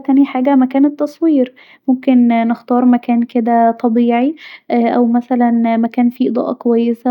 تاني حاجه مكان التصوير ممكن نختار مكان كدا طبيبعي أو مثلا مكان فيه اضاءه كويسه